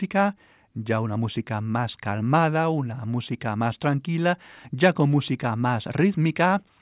música, ya una música más calmada, una música más tranquila, ya con música más rítmica,